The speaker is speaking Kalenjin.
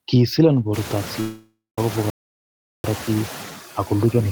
kisilon porto ak kopwa korotik, agoluchon